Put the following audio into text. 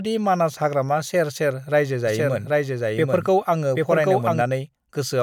मानास हाग्रामा सेर-सेर रायजो जायोमोन, बेफोरखाै आङो फरायनो मोननानै गोसाेआव